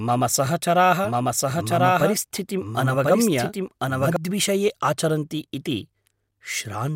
मम सहचराः मम परिस्थितिं अनवगम्य मद्विषये आचरन्ति इति